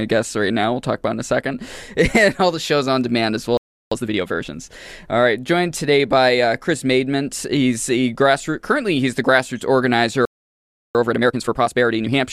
guest right now. We'll talk about in a second. and all the shows on demand as well as the video versions. All right, joined today by uh, Chris Maidment. He's the grassroots, currently, he's the grassroots organizer over at Americans for Prosperity in New Hampshire,